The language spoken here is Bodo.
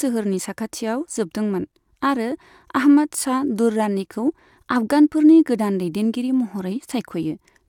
सोहोरनि साखाथियाव जोबदोंमोन आरो आहमद शाह दुर्रानीखौ आफगानफोरनि गोदान दैदेनगिरि महरै सायख'यो,